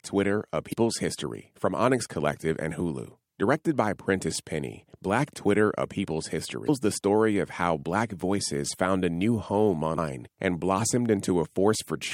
Twitter, A People's History from Onyx Collective and Hulu. Directed by Prentice Penny, Black Twitter, A People's History tells the story of how black voices found a new home online and blossomed into a force for